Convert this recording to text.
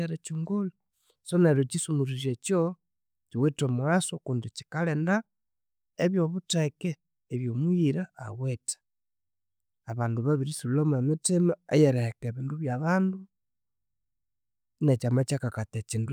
erikyungulha. So neryo ekyisumuruzyo ekyo, kyiwithe omuwasu kundi kyikalinda ebyo butheke ebyo muyira awithe. Abandu babirisulha mwemithima eyeriheka ebindu byabandu, inakyama kyakakatha ekyindu